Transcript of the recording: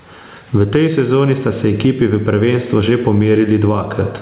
V tej sezoni sta se ekipi v prvenstvu že pomerili dvakrat.